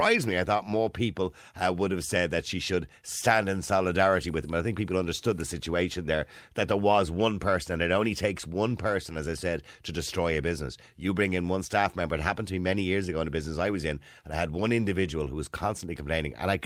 surprised me. I thought more people uh, would have said that she should stand in solidarity with them. I think people understood the situation there, that there was one person, and it only takes one person, as I said, to destroy a business. You bring in one staff member. It happened to me many years ago in a business I was in, and I had one individual who was constantly complaining, and I could